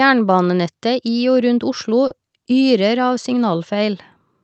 Jernbanenettet i og rundt Oslo yrer av signalfeil.